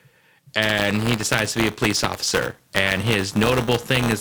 and he decides to be a police officer. And his notable thing is